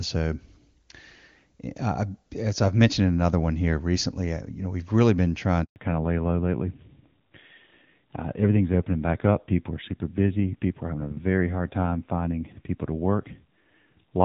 episode. Uh, as I've mentioned in another one here recently, uh, you know we've really been trying kind of lay low lately. Uh, everything's opening back up. People are super busy. People are having a very hard time finding people to work.